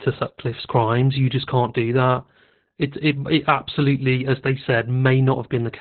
Sutcliffe's crimes. You just can't do that. It, it, it absolutely, as they said, may not have been the